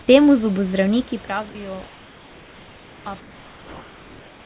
Temu zobozdravniki pravijo abfrakcija.